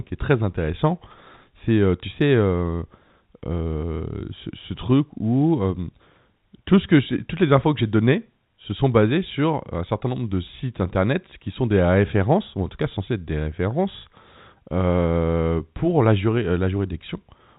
qui est très intéressant. C'est, tu sais, ce, truc où tout ce que toutes les infos que j'ai données se sont basées sur un certain nombre de sites internet qui sont des références, ou en tout cas censées être des références, pour la, la juridiction